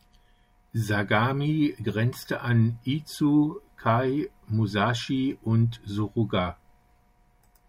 Sagami grenzte an Izu, Kai, Musashi und Suruga.